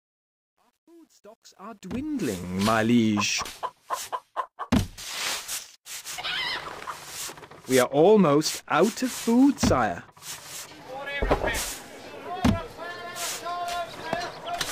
Our food stocks are dwindling, my liege. We are almost out of food, sire.